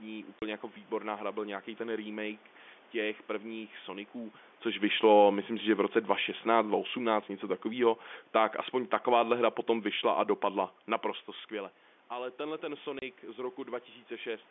úplně jako výborná hra byl nějaký ten remake těch prvních Soniců, což vyšlo, myslím si, že v roce 2016, 2018, něco takového, tak aspoň takováhle hra potom vyšla a dopadla naprosto skvěle. Ale tenhle ten Sonic z roku 2006,